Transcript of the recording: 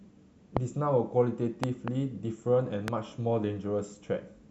it is now a qualitatively different and much more dangerous threat